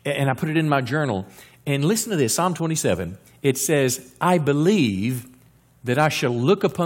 and I put it in my journal, and listen to this Psalm 27, it says, I believe that I shall look upon